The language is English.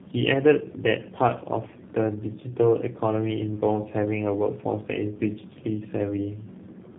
he added that part of the digital economy involves having a workforce that is digitally savvy